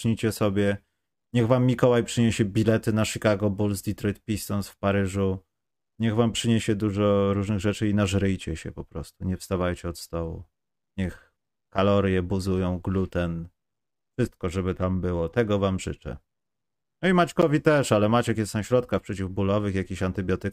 odpocznijcie sobie. Niech wam Mikołaj przyniesie bilety na Chicago Bulls, Detroit Pistons w Paryżu. Niech wam przyniesie dużo różnych rzeczy i nażryjcie się po prostu. Nie wstawajcie od stołu. Niech kalorie buzują, gluten. Wszystko, żeby tam było. Tego wam życzę. No i Maćkowi też, ale Maciek jest na środkach przeciwbólowych, jakichś antybiotykach,